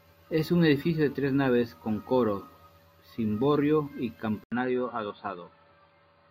Es un edificio de tres naves con coro, cimborrio y campanario adosado.